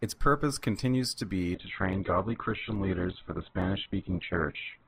Its purpose continues to be to train godly Christian leaders for the Spanish-speaking church.